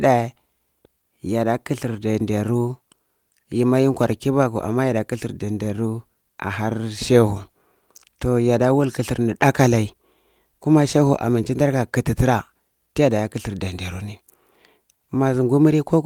ɗei, yarda kithir dan deru yima yi kwar kibaku amma yada kithir danderu a har shehu, toh yada wul kithir ni ɗaka lai, kuma shehu amince tira ka kithi tira tiyada kithir danderu ni, mazu ngumuri ko